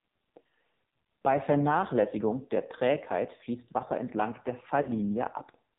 Bei Vernachlässigung der Trägheit fließt Wasser entlang der Falllinie ab.